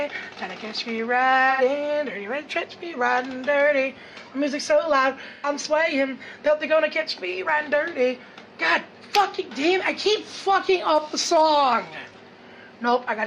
Try to get me right and dirty. to catch me right and dirty. The music's so loud, I'm swaying. Thought they're gonna catch me right and dirty. God fucking damn, I keep fucking up the song. Nope, I gotta